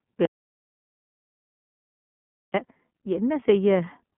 என்ன செய்ய?